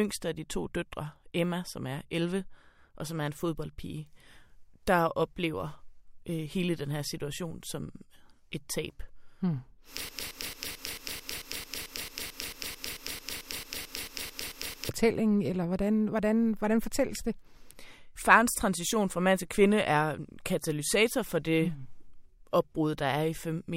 yngste af de to døtre, Emma, som er 11, og som er en fodboldpige, der oplever øh, hele den her situation som et tab. Mm. fortællingen, eller hvordan, hvordan, hvordan fortælles det? farens transition fra mand til kvinde er katalysator for det mm. opbrud, der er i familien,